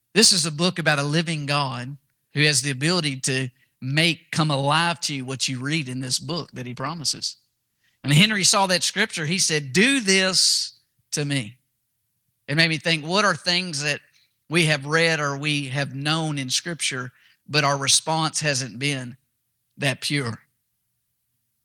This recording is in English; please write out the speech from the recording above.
This is a book about a living God who has the ability to make come alive to you what you read in this book that he promises. When Henry saw that scripture, he said, Do this to me. It made me think, what are things that we have read or we have known in scripture but our response hasn't been that pure.